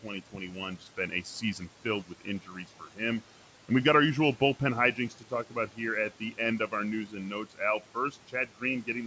2021, just been a season filled with injuries for him. And we've got our usual bullpen hijinks to talk about here at the end of our news and notes. Al, first, Chad Green getting the